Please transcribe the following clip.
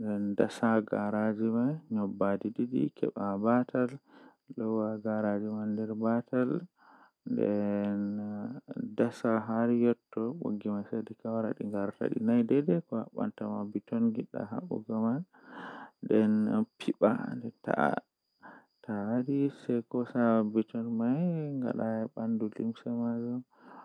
fuu mi taitan dum nden mi heba unordu mi loppa dum haa nder mi wayla haa koofi am jei miyidi malla taaso tomi wala unordu bo woodi kobe wiyata dum blander mi waila haa nder mi wada blendin maajum mi wayla